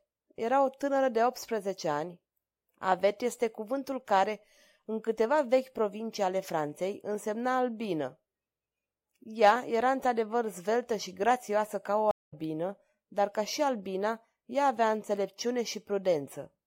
era o tânără de 18 ani. Avet este cuvântul care, în câteva vechi provincii ale Franței, însemna albină. Ea era într-adevăr zveltă și grațioasă ca o albină, dar ca și albina, ea avea înțelepciune și prudență.